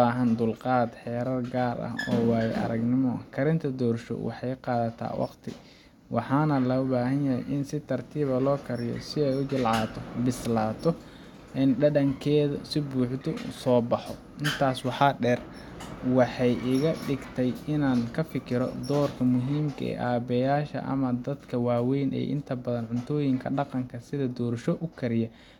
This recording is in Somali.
baahan dulqaad, xeerar gaar ah iyo waayo-aragnimo. Karinta dhorsho waxay qaadataa waqti, waxaana loo baahanyahay in si tartiib ah loo kariyo si ay u jilcato, u bislaato, oo ay dhadhankeeda si buuxda u soo baxo. Intaas waxaa dheer, waxay iga dhigtay inaan ka fikiro doorka dumarka, aabbeyaasha, ama dadka waaweyn ee inta badan cuntooyinka dhaqanka sida dhorshada u kariya,